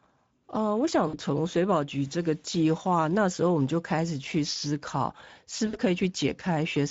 呃，我想从水保局这个计划那时候，我们就开始去思考，是不可以去解开学